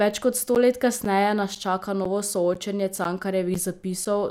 Več kot sto let kasneje nas čaka novo soočenje Cankarjevih zapisov